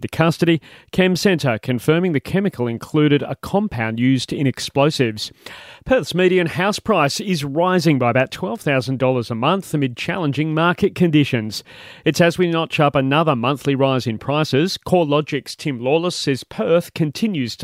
custody. Chem Centre confirming the chemical included a compound used in explosives. Perth's median house price is rising by about $12,000 a month amid challenging market conditions. It's as we notch up another monthly rise in prices. CoreLogic's Tim Lawless says Perth Perth continues to